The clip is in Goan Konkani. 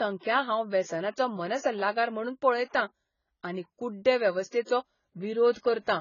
संख्या हांव वेसनाचो मनसल्लागार म्हणून पळयतां आनी कुड्डे वेवस्थेचो विरोध करता.